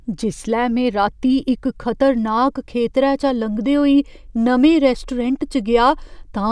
जिसलै में राती इक खतरनाक खेतरै चा लंघदे होई नमें रैस्टोरैंट च गेआ तां